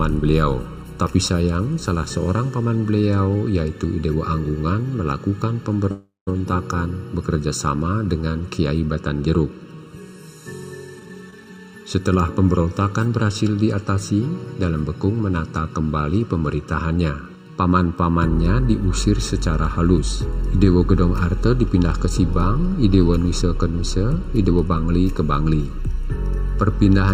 beliau. Tapi sayang, salah seorang paman beliau, yaitu Idewa Anggungan, melakukan pemberontakan bekerja sama dengan Kiai Jeruk. Setelah pemberontakan berhasil diatasi, dalam Bekung menata kembali pemerintahannya. Paman-pamannya diusir secara halus. Idewo Gedong Arte dipindah ke Sibang, Idewo Nusa ke Nusa, Idewo Bangli ke Bangli. Perpindahan